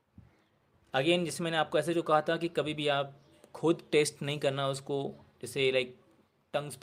again जैसे मैंने आपको ऐसे जो कहा था कि कभी भी आप खुद टेस्ट नहीं करना उसको जैसे लाइक टंग्स